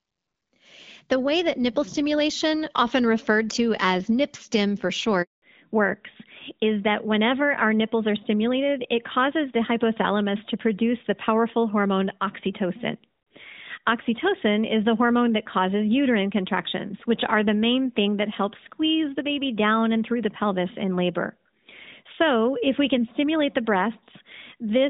The way that nipple stimulation, often referred to as nip stim for short, works is that whenever our nipples are stimulated, it causes the hypothalamus to produce the powerful hormone oxytocin. Oxytocin is the hormone that causes uterine contractions, which are the main thing that helps squeeze the baby down and through the pelvis in labor. So, if we can stimulate the breasts, this